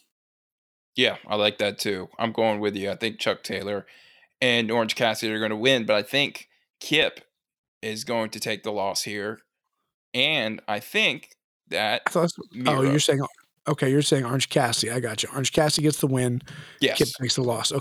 Yeah, I like that too. I'm going with you. I think Chuck Taylor and Orange Cassidy are going to win, but I think Kip is going to take the loss here. And I think that. oh, you're saying okay, you're saying Orange Cassidy. I got you. Orange Cassidy gets the win. Yes. Kip takes the loss.